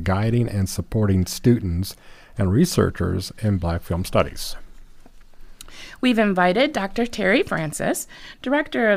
guiding and supporting students and researchers in black film studies. We've invited Dr. Terri Francis, director of